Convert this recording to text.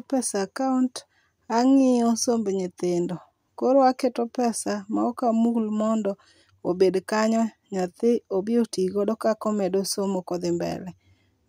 pesa e account ang'iyo somb nyithindo koro aketo pesa ma ok amul mondo obed kanyo nyathi obi oti godo kak omedo somo kodhi mbele